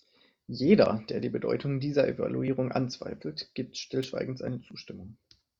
Jeder, der die Bedeutung dieser Evaluierung anzweifelt, gibt stillschweigend seine Zustimmung.